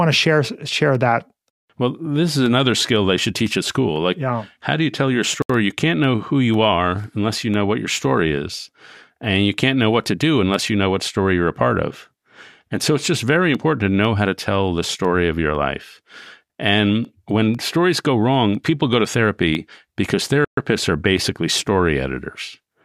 want to share share that? Well, this is another skill they should teach at school. Like, yeah. how do you tell your story? You can't know who you are unless you know what your story is, and you can't know what to do unless you know what story you're a part of. And so it's just very important to know how to tell the story of your life. And when stories go wrong, people go to therapy because therapists are basically story editors.